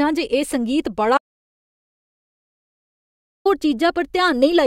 आं जे एह् संगीत बड़ा होर चीजा पर ध्यान नेईं लाई